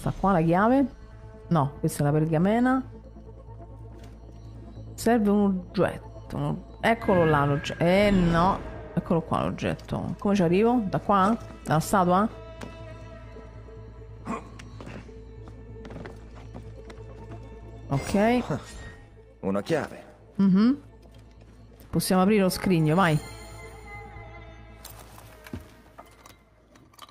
Sta qua la chiave? No, questa è la pergamena. Serve un oggetto. Eccolo là l'oggetto. Eh no. Eccolo qua l'oggetto. Come ci arrivo? Da qua? Dalla statua? Ok. Una chiave. Mhm. Mm Possiamo aprire lo scrigno, vai.